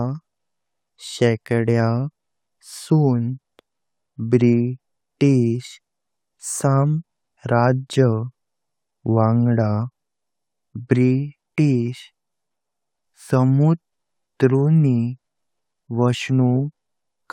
शेक्त्यसून ब्रिटिश साम्राज्य वंगड ब्रिटिश समुद्द्रुणी वासनुकांचा